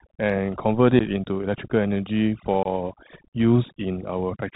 and convert it into electrical energy for use in our factory